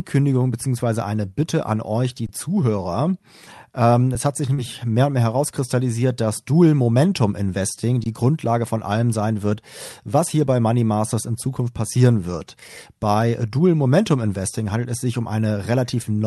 Ankündigung bzw. eine Bitte an euch, die Zuhörer. Ähm, es hat sich nämlich mehr und mehr herauskristallisiert, dass Dual Momentum Investing die Grundlage von allem sein wird, was hier bei Money Masters in Zukunft passieren wird. Bei Dual Momentum Investing handelt es sich um eine relativ